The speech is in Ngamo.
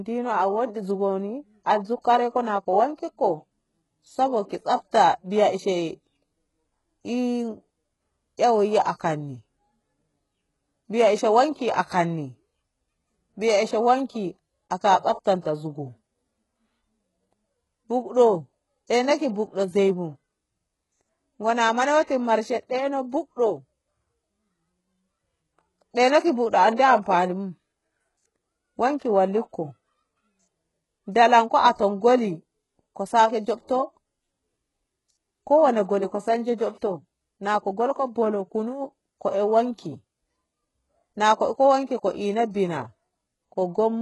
dina a wanɗi zugoni an zuk kareko nako wanki ko sauwaki tsafta biya ishe eh ewai a kanni biya eshe wanki a kanni biya eshe wanki a ka tsaftan zugo buɗɗo e naki buɗɗo zei bu wana manoti arshe ɗeno buɗɗo ɗenoki buɗɗo andi anfani wanmti walliko dalanko aton goli ko sake jobto ko wane golko sanji jobto na ko golko bolo kunu ko e wanki na ko iko wanki ina bina ko gom